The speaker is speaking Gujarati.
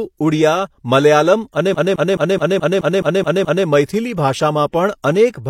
ઉડીયા, મલયાલમ અને મૈથીલી ભાષામાં પણ અનેક